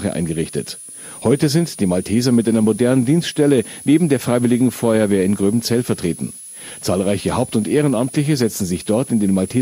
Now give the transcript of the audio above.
eingerichtet. Heute sind die Malteser mit einer modernen Dienststelle neben der Freiwilligen Feuerwehr in Gröbenzell vertreten. Zahlreiche Haupt- und Ehrenamtliche setzen sich dort in den Malteser